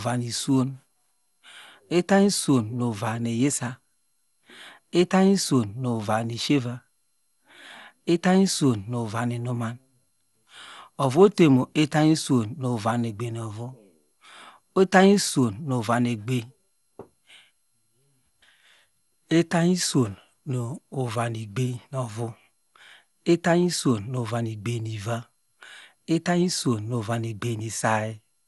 vani swon itany iswon nu uva ni uyisa itany iswon nuva nishieva itany iswon nu uva nu inuman ovu ote mu itany iswon nuva egbeniovu itany iswon nuva nugbein nu iva itany iswon nuva negbein isay